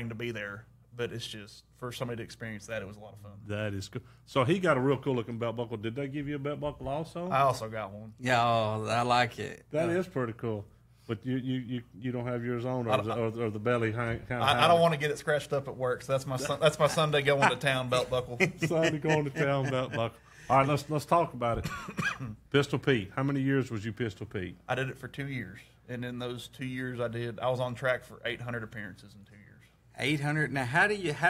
to be there, but it's just for somebody to experience that, it was a lot of fun. That is cool. So he got a real cool looking belt buckle. Did they give you a belt buckle also? I also got one. Yeah, oh, I like it. That yeah. is pretty cool. But you, you, you, you don't have yours on, or, or, or the belly hang, kind of I, I, don't want to get it scratched up at work, so that's my that's my Sunday going to town belt buckle. Sunday going to town belt buckle. All right, let's let's talk about it. Pistol Pete, how many years was you Pistol Pete? I did it for two years, and in those two years, I did I was on track for 800 appearances in two years. 800. Now, how do you how